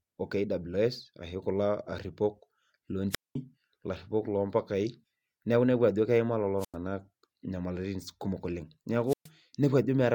o Kwa. ashu kulo aripok loo ntimi .loo mpakai. neeku I epu ajo meeta